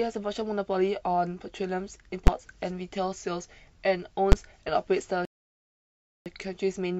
has a virtual monopoly on petroleum imports and retail sales and owns and operates the country's main